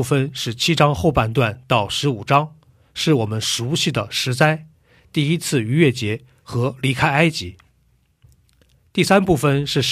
分是七章后半段到十五章，是我们熟悉的十灾、第一次逾越节和离开埃及。第三部分是十